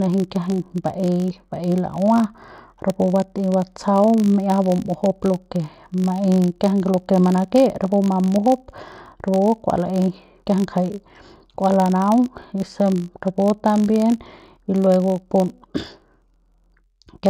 nejeiñ kiajai baei baie la'ua rapu bat'ei batsjau rapu bat'ei batsjau mi'ia bum'ujup lo ke maei kiajai lo ke manake rapu mamujup rapu kua lei kiajai ngjai kua lanaung y si rapu también y luego pun